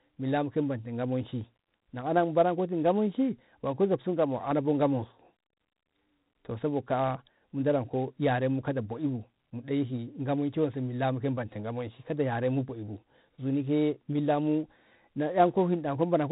milla mu ke barte ngamanci anan mu munoti ngamanci tu Ngamo a ana bo ngaman su to sabo kaa'a mu dolonko yaren mu kada bo'i bu ɗoi ki ngamanci ke barte ngamanci kada yaremu nzuni ke milla mu na ƴanko munoti